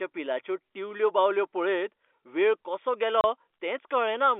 पिलाच्यो टिवल्यो बावल्यो पळयत वेळ कसो गेलो तेंच कळ्ळेंना